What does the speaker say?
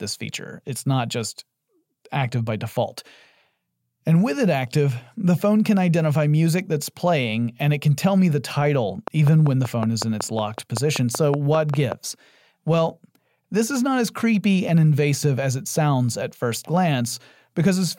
this feature. It's not just active by default. And with it active, the phone can identify music that's playing and it can tell me the title, even when the phone is in its locked position. So, what gives? Well, this is not as creepy and invasive as it sounds at first glance, because this